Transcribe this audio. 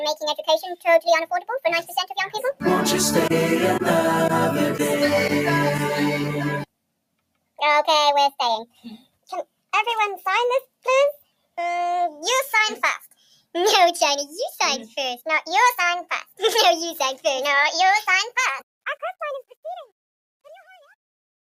making education totally unaffordable for 90% of young people? Okay, we're staying. Can everyone sign this, please? Mm, you sign first. No, China, you sign mm. first. No, you sign first. no, you sign first. No, you sign first. Our craft line is receding. Can you hurry up?